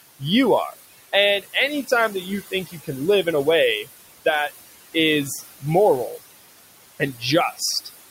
You are. And anytime that you think you can live in a way that is moral and just